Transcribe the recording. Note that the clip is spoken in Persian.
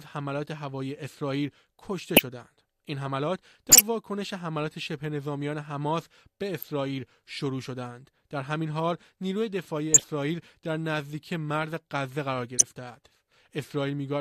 حملات هوایی اسرائیل کشته شدند این حملات در واکنش حملات شبه نظامیان حماس به اسرائیل شروع شدند در همین حال نیروی دفاعی اسرائیل در نزدیکی مرز غزه قرار گرفته است اسرائیل میگوید